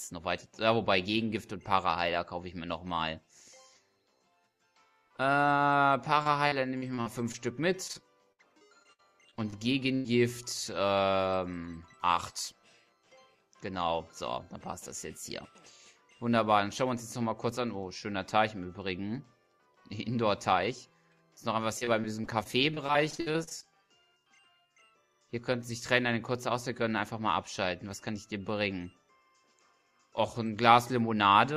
noch weiter. Ja, wobei, Gegengift und Paraheiler kaufe ich mir nochmal. Äh, Paraheiler nehme ich mal fünf Stück mit. Und Gegengift, ähm, acht. Genau, so, dann passt das jetzt hier. Wunderbar, dann schauen wir uns jetzt nochmal kurz an. Oh, schöner Teich im Übrigen. Indoor-Teich. Ist noch was hier bei diesem Café-Bereich ist. Hier könnten sich Tränen eine kurze Auszeit können, einfach mal abschalten. Was kann ich dir bringen? Och, ein Glas Limonade.